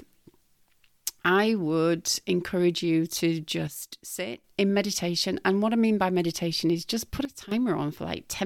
I would encourage you to just sit in meditation. And what I mean by meditation is just put a timer on for like 10